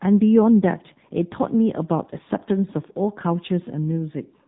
and beyond that it taught me about acceptance of all cultures and music